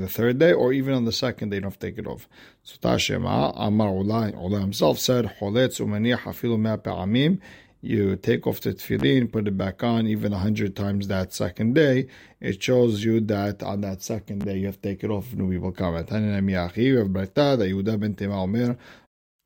the third day, or even on the second day you don't have to take it off? So Tashema Amar Ula, Ula himself said, holitz hafilu afilu peamim you take off the tefillin, put it back on, even a hundred times that second day, it shows you that on that second day you have to take it off. New people come. have You take off